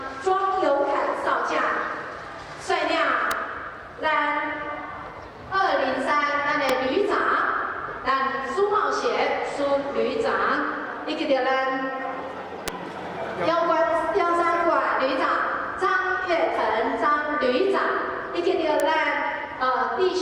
装油凯造价，谁呢？来，二零三，来旅长，来苏茂贤，苏旅长，一个点来。妖怪。伊及着咱啊，弟